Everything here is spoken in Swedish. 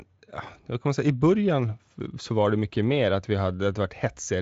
jag kommer säga, i början så var det mycket mer att vi hade, att det varit hetsigare